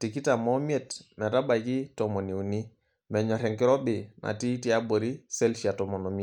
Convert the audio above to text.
tikitam omiet metabaiki tomoniuni. Menyorr enkirobi natii tiabori selshiai tomon